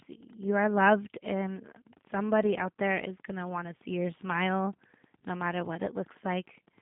you are loved and somebody out there is going to want to see your smile no matter what it looks like.